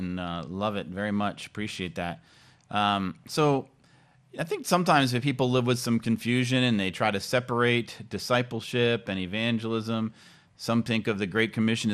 and uh, love it very much. Appreciate that. Um, so I think sometimes if people live with some confusion and they try to separate discipleship and evangelism, some think of the Great Commission